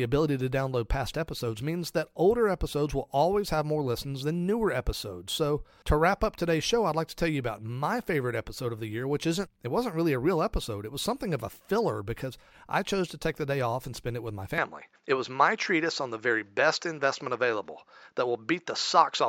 ability to download past episodes means that older episodes will always have more listens than newer episodes. So, to wrap up today's show, I'd like to tell you about my favorite episode of the year, which isn't it wasn't really a real episode. It was something of a filler because I chose to take the day off and spend it with my family. It was my treatise on the very best investment available that will beat the socks